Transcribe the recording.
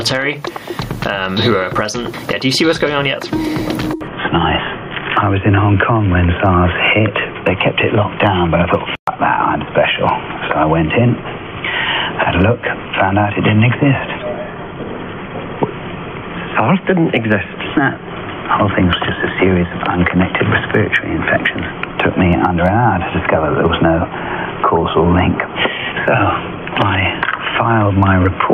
military, um, who are present. Yeah, do you see what's going on yet? It's nice. I was in Hong Kong when SARS hit they kept it locked down, but I thought, fuck that, I'm special. So I went in, had a look, found out it didn't exist. SARS didn't exist? No. The whole thing was just a series of unconnected respiratory infections. It took me under an hour to discover there was no causal link. So I filed my report,